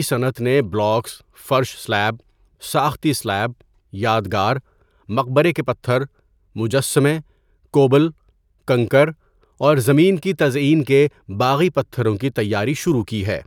صنعت نے بلاکس، فرش سلیب، ساختی سلیب، یادگار، مقبرے کے پتھر، مجسمے، کوبل، کنکر اور زمین کی تزئین کے باغی پتھروں کی تیاری شروع کی ہے۔